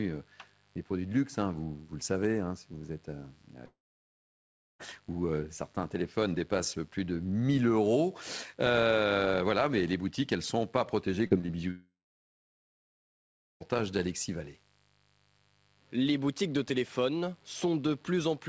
les produits de luxe, hein, vous, le savez, hein, si vous êtes euh, avec où euh, certains téléphones dépassent plus de 1000 euros. Euh, voilà, mais les boutiques, elles ne sont pas protégées comme des bijouteries, reportage d'Alexis Vallée. Les boutiques de téléphones sont de plus en plus